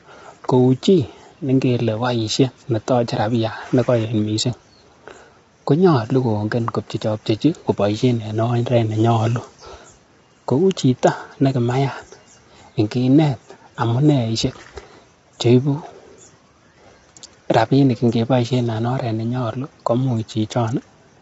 Kou chi ne ngele boisie, ne toche rabiyan ne kooet mising konyolu kongen kopcheopcheji en oret nenyolu. Kou chito ne kimayat iinginte amuneeishek, cheibu rabinik ingeboisiien en oret ne nyolu, koimuch chichon